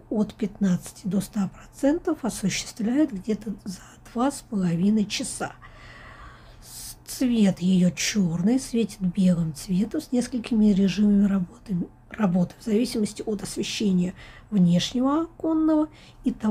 от 15 до 100% осуществляют где-то за 2,5 часа. Цвет ее черный, светит белым цветом с несколькими режимами работы, работы в зависимости от освещения внешнего оконного и того,